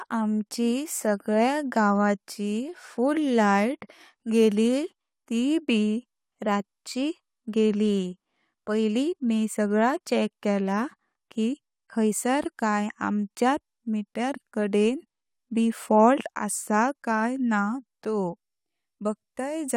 आमच्या सागल्या गावाची फुल लाइट गेली ट बरातची गेली। पहिली मी सगळं चेक केला की कहींसर काये आमच्यात मीटर कडेन ब फॉल्ट असा काय ना तोह, बगत्य